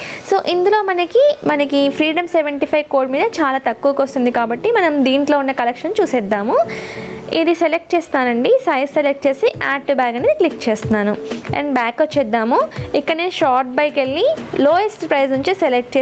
so ఇందులో మనకి మనకి ఫ్రీడమ్ సెవెంటీ ఫైవ్ కోడ్ మీద చాలా తక్కువకి వస్తుంది కాబట్టి మనం దీంట్లో ఉన్న కలెక్షన్ చూసేద్దాము ఇది సెలెక్ట్ చేస్తానండి సైజ్ సెలెక్ట్ చేసి యాడ్ టు బ్యాగ్ అనేది క్లిక్ చేస్తున్నాను అండ్ బ్యాక్ వచ్చేద్దాము ఇక్కడ నేను షార్ట్ బైక్ వెళ్ళి లోయెస్ట్ ప్రైస్ నుంచి సెలెక్ట్